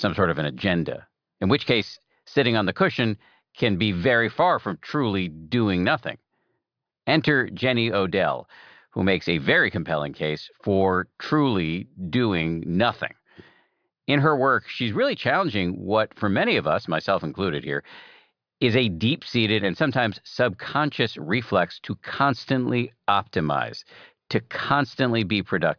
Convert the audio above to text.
some sort of an agenda, in which case, sitting on the cushion can be very far from truly doing nothing. Enter Jenny Odell, who makes a very compelling case for truly doing nothing. In her work, she's really challenging what, for many of us, myself included here, is a deep seated and sometimes subconscious reflex to constantly optimize, to constantly be productive.